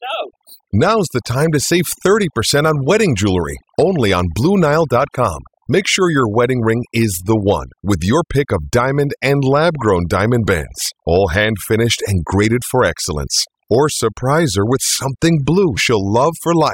know. Now's the time to save 30% on wedding jewelry, only on Bluenile.com. Make sure your wedding ring is the one with your pick of diamond and lab grown diamond bands, all hand finished and graded for excellence. Or surprise her with something blue she'll love for